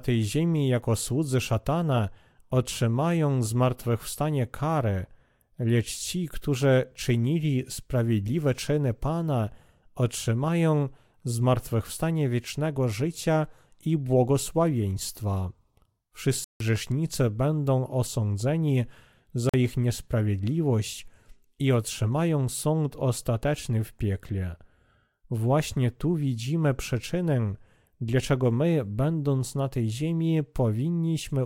tej ziemi jako słudzy szatana, otrzymają zmartwychwstanie kary, lecz ci, którzy czynili sprawiedliwe czyny Pana, otrzymają zmartwychwstanie wiecznego życia i błogosławieństwa. Wszyscy grzesznicy będą osądzeni za ich niesprawiedliwość i otrzymają sąd ostateczny w piekle. Właśnie tu widzimy przyczynę, dlaczego my, będąc na tej ziemi, powinniśmy